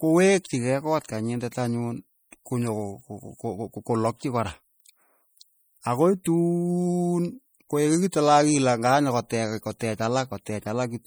ko wekchi kei koot ka nyindet anyun ko nyo ko- ko- ko kolakchi kora, akoi tuun ko ekikiitu lakok ile ng'a nyo koteec koteech alak koteech alak yutok